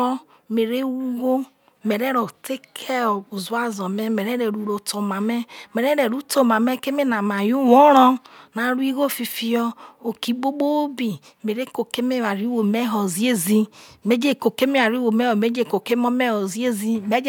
me re wo ugho mere to take came uzuazo me mere re ro ro te oma me me mere re ro te oma me keme me aye uwo oro na alu igho fi fiho oke kpo kpobi me re koko emo eware uwo me ho ziezi me je ko eme ware uwo me hoziezimeje